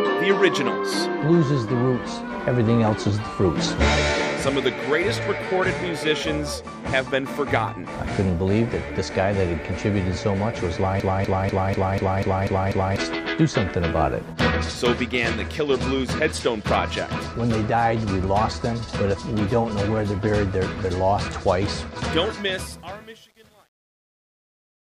The originals. Blues is the roots, everything else is the fruits. Some of the greatest recorded musicians have been forgotten. I couldn't believe that this guy that had contributed so much was lying do something about it. So began the Killer Blues Headstone Project. When they died, we lost them, but if we don't know where they're buried, they're, they're lost twice. Don't miss Our Michigan Life this Monday at 6.